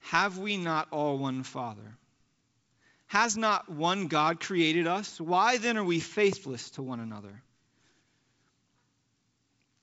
Have we not all one Father? Has not one God created us? Why then are we faithless to one another?